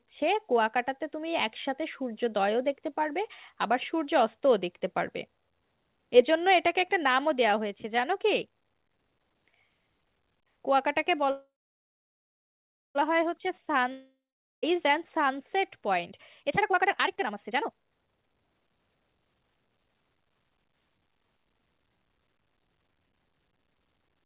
হচ্ছে কুয়াকাটাতে তুমি একসাথে সূর্যোদয়ও দেখতে পারবে আবার সূর্য অস্তও দেখতে পারবে এজন্য এটাকে একটা নামও দেওয়া হয়েছে জানো কি কুয়াকাটাকে বলা হয় হচ্ছে অ্যান্ড সানসেট পয়েন্ট এছাড়া কুয়াকাটার আরেকটা নাম আছে জানো